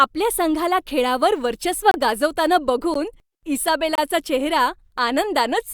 आपल्या संघाला खेळावर वर्चस्व गाजवताना बघून इसाबेलाचा चेहरा आनंदानं